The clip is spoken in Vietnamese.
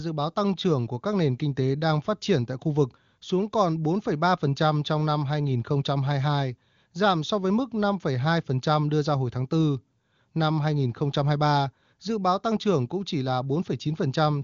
dự báo tăng trưởng của các nền kinh tế đang phát triển tại khu vực xuống còn 4,3% trong năm 2022, giảm so với mức 5,2% đưa ra hồi tháng 4. Năm 2023, dự báo tăng trưởng cũng chỉ là 4,9%